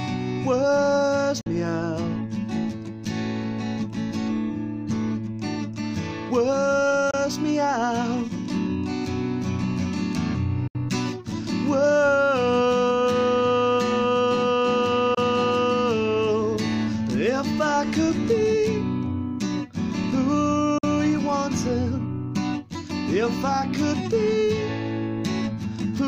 Wears me out. Wears me out. Whoa. If I could be who you wanted. If I could be